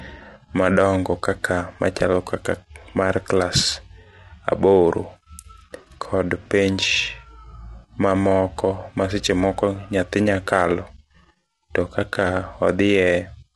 madongo kaka machalo kaka mar class aboro, kod penj mamoko masechemoko nyathi nyakalo, to kaka odhie